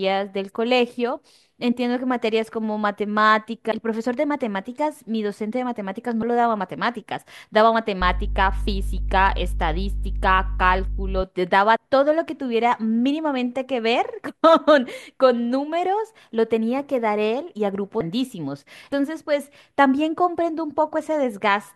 del colegio, entiendo que materias como matemáticas, el profesor de matemáticas, mi docente de matemáticas no solo daba matemáticas, daba matemática, física, estadística, cálculo, te daba todo lo que tuviera mínimamente que ver con, con números, lo tenía que dar él y a grupos grandísimos. Entonces, pues también comprendo un poco ese desgaste